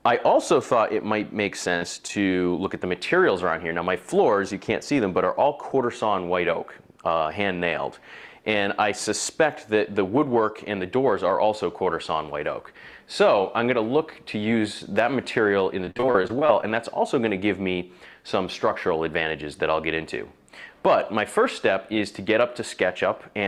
I also thought it might make sense to look at the materials around here. Now my floors, you can't see them, but are all quarter sawn white oak, uh, hand nailed. And I suspect that the woodwork and the doors are also quarter sawn white oak. So I'm gonna look to use that material in the door as well, and that's also gonna give me some structural advantages that I'll get into. But my first step is to get up to SketchUp